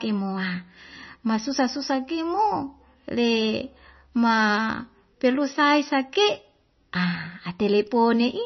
mo a masusa susa kimu le ma perlu sai sake a atelepone'i